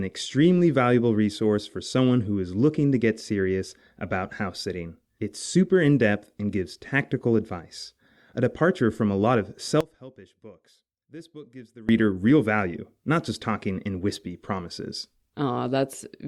extremely valuable resource for someone who is looking to get serious about house sitting. It's super in depth and gives tactical advice, a departure from a lot of self helpish books. This book gives the reader real value, not just talking in wispy promises. Aw, that's